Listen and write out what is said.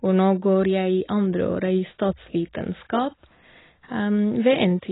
Og nå går jeg andre året i statsvitenskap ved